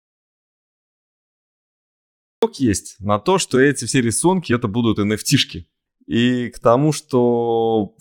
намек есть на то, что эти все рисунки это будут NFT-шки. И к тому, что